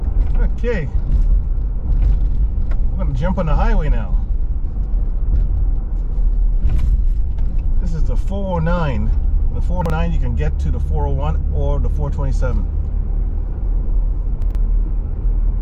get to the 401 or the 427.